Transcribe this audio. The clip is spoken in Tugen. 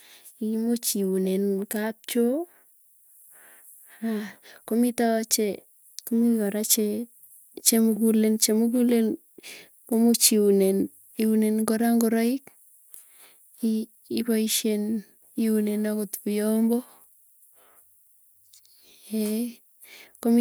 muuch iunen kapchoo, komito che komii kora che chemukulen, chemukulen komuuch iunen kora ngoraik ipoisyen iunenm akot viombo komii